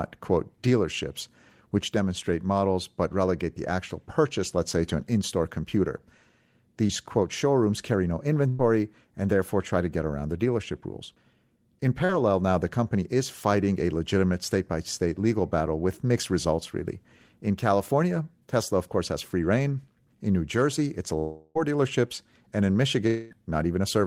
not, quote, dealerships, which demonstrate models but relegate the actual purchase, let's say, to an in store computer. These, quote, showrooms carry no inventory and therefore try to get around the dealership rules. In parallel, now the company is fighting a legitimate state by state legal battle with mixed results, really. In California, Tesla, of course, has free rein. In New Jersey, it's allowed four dealerships, and in Michigan, not even a service